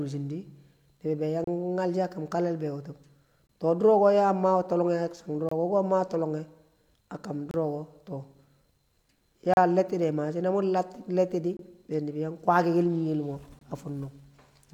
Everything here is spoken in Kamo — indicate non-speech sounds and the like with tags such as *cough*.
she di nibi be yang nyal shi a kam kalle be wutub to duro ko din mawe tollonghe *unintelligible* wu ko yaa a channe duro ma we tollonghe. A kam duro ko to ya letti de mashi na mung letting di be nibi yang kwagi kel ny iyel mo a funnung.